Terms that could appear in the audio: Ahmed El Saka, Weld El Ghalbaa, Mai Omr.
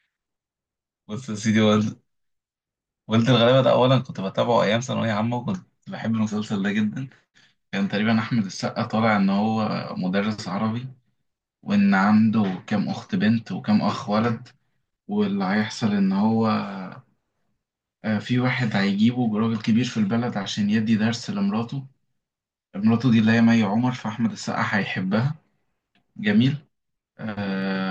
بص يا سيدي هو ولد الغلابة ده أولا كنت بتابعه أيام ثانوية عامة وكنت بحب المسلسل ده جدا كان تقريبا أحمد السقا طالع إن هو مدرس عربي وإن عنده كام أخت بنت وكام أخ ولد واللي هيحصل إن هو آه، في واحد هيجيبه راجل كبير في البلد عشان يدي درس لمراته مراته دي اللي هي مي عمر فأحمد السقا هيحبها جميل آه،